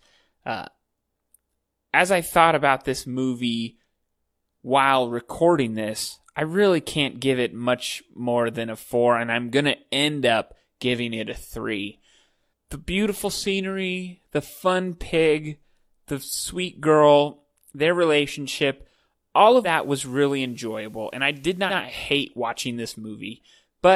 uh, as I thought about this movie while recording this, I really can't give it much more than a four, and I'm going to end up giving it a three. The beautiful scenery, the fun pig, the sweet girl, their relationship, all of that was really enjoyable, and I did not hate watching this movie.